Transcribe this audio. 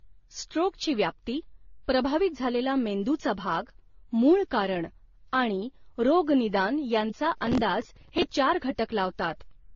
स्ट्रोकची व्याप्ती, प्रभावित झालेला मेंदूचा भाग, मूळ कारण आणि रोगनिदान यांचा अंदाज हे चार घटक लावतात.